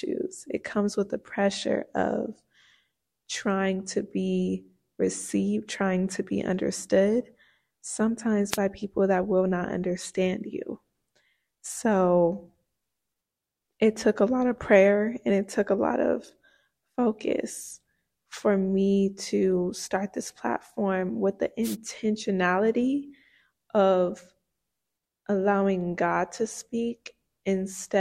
shoes. It comes with the pressure of trying to be received, trying to be understood, sometimes by people that will not understand you. So it took a lot of prayer and it took a lot of focus for me to start this platform with the intentionality of allowing God to speak instead